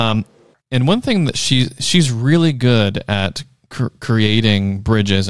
Um, and one thing that she she's really good at cr- creating bridges